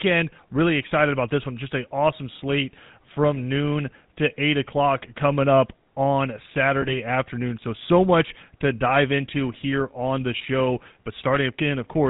Really excited about this one. Just an awesome slate from noon to 8 o'clock coming up on Saturday afternoon. So, so much to dive into here on the show. But starting again, of course,